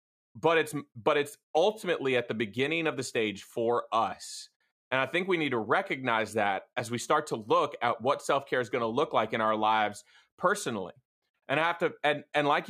but it's but it's ultimately at the beginning of the stage for us. And I think we need to recognize that as we start to look at what self care is going to look like in our lives personally. And I have to, and, and like